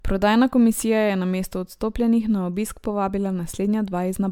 Prodajna komisija je namesto odstopljenih na obisk povabila naslednja dva iz